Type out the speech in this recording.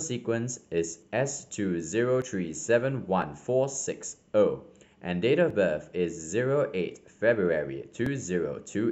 sequence is S two zero three seven one four six O and date of birth is zero eight February two zero two